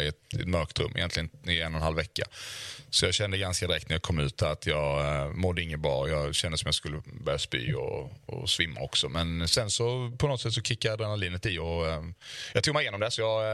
i ett, ett mörkt rum egentligen i en och en halv vecka. Så jag kände ganska direkt när jag kom ut att jag eh, mådde inget bra. Jag kände som jag skulle börja spy och, och svimma också. Men sen så på något sätt så kickade adrenalinet i och eh, jag tog mig igenom det. Så jag,